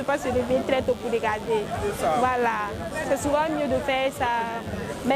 pas se lever très tôt pour regarder. Voilà. C'est souvent mieux de faire ça,